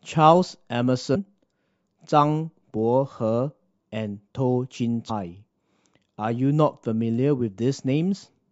Charles Emmerson Zhang Bohe and Toh Chin Chye are you not familiar with these names